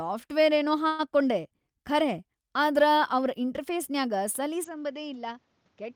ಸಾಫ್ಟ್‌ವೇರೇನೋ ಹಾಕ್ಕೊಂಡೆ ಖರೆ ಆದ್ರ ಅವ್ರ್‌ ಇಂಟರ್‌ಫೇಸ್‌ನ್ಯಾಗ ಸಲೀಸಂಬದೇ ಇಲ್ಲಾ ಕೆಟ್ಟ ಅಸೈ